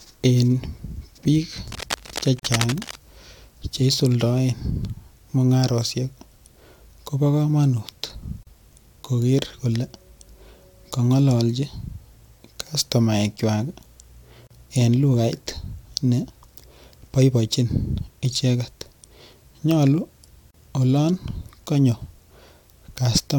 En bik chechang cheisuldoen mungaroshek kobokomonut koker kole kongololchi kastumaekwak en lukait neboibojin icheket nyolu olon konyo